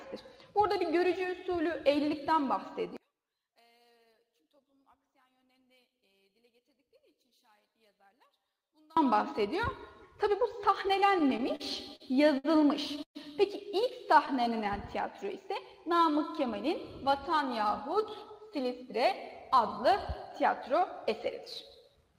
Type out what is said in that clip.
Burada bir görücü usulü evlilikten bahsediyor. E, çünkü toplumun aksiyon yönlerini e, dile getirdikleri için şair yazarlar Bundan bahsediyor. Tabi bu sahnelenmemiş, yazılmış. Peki ilk sahnelenen tiyatro ise Namık Kemal'in Vatan yahut Silistre adlı tiyatro eseridir.